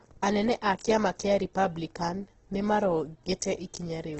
Anene a kiama kia Republican nimarong'ite ikinya riu.